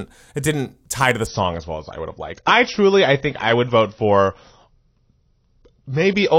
it didn't tie to the song as well as I would have liked. I truly, I think I would vote for maybe Old